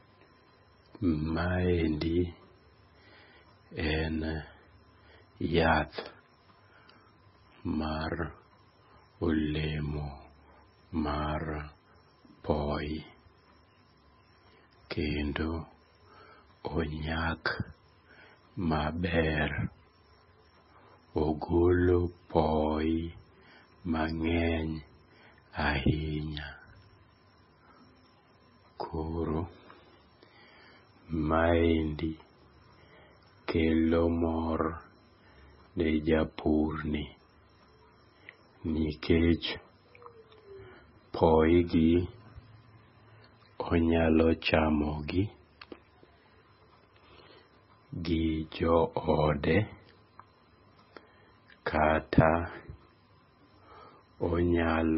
Maendi en yath mar olemo mar poyi kendo onyak maber ogolo poyi mang'eny ahinya koro maendi kelo mor ne japurni nikech poyigi onyalo chamogi gi joode kata onyalo